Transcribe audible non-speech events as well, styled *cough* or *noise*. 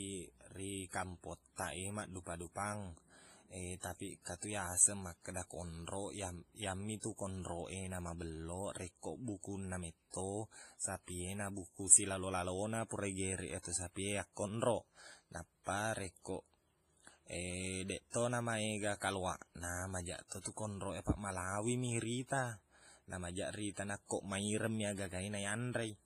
ri- ri kampottaq iye maddupa-dupang *hesitation* tapiq engka to iyaseng makkeda konroq yang- yammitu konroq e namabello rekko bukunna metto sapi e nabukkuq silalo-lalona pura igereq iyatu sapi e yakkonroq nappa rekko *hesitation* deqtona maega kaloaqna majaq to tu konroq e apaq malawimi irita namajaq riita nakko mairengmi agagae naiyanrei